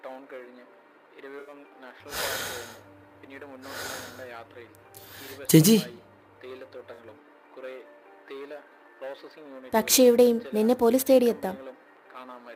ചേച്ചി പക്ഷേ എവിടെയും നിന്നെ പോലീസ് തേടിയെത്താം